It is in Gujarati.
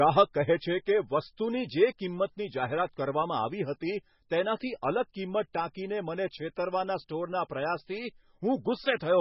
ગ્રાહક કહે છે કે, વસ્તુની જે કિંમતની જાહેરાત કરવામાં આવી હતી તેનાથી અલગ કિંમત ટાંકીને મને છેતરવાના સ્ટોરના પ્રયાસથી હું ગુસ્સે થયો